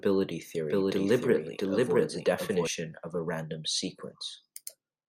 probability theory "deliberately" avoids a definition of a random sequence.